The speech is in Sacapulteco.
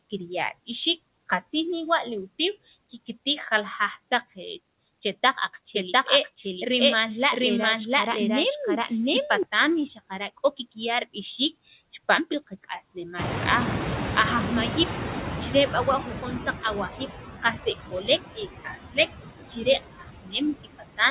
kirya' rib'oxiik qatzij newa' li utiiw kiktij jaljaq taq chetaq qaqche' li b'ee' rimal la' lera' xaqara'nim kipataan y xaqara' k'o kikya' rib'ixiik chipaam pil qak'aslemaal ra'aj aj mayiib' chire' b'awa' jujon taq awajiib' qas e k'olek e k'aslek chire' qas nem kipataan